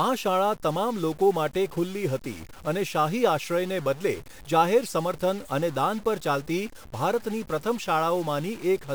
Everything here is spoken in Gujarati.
આ શાળા તમામ લોકો માટે ખુલ્લી હતી અને શાહી આશ્રયને બદલે જાહેર સમર્થન અને દાન પર ચાલતી ભારતની પ્રથમ શાળાઓમાંની એક